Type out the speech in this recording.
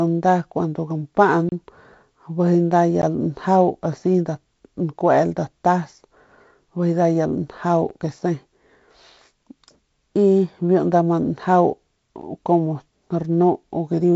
kun gampan bijiy ya lanjau lankuel nda tas bijiy ya lanjau kese y pa nda njau kumu rnu o gariuy